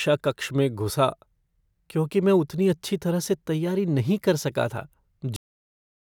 कक्ष में घुसा क्योंकि मैं उतनी अच्छी तरह से तैयारी नहीं कर सका था जितनी